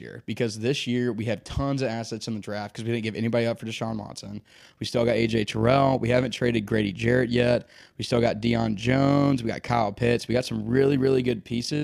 year because this year we have tons of assets in the draft because we didn't give anybody up for Deshaun Watson. We still got AJ Terrell. We haven't traded Grady Jarrett yet. We still got Deion Jones. We got Kyle Pitts. We got some really, really good pieces,